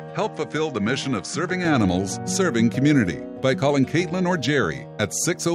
Help fulfill the mission of serving animals, serving community by calling Caitlin or Jerry at